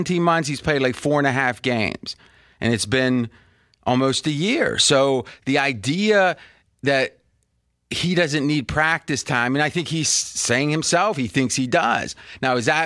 months, he's played like four and a half games, and it's been almost a year. So the idea that he doesn't need practice time, and I think he's saying himself he thinks he does. Now, is that